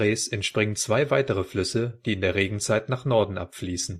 Dares entspringen zwei weitere Flüsse, die in der Regenzeit nach Norden abfließen.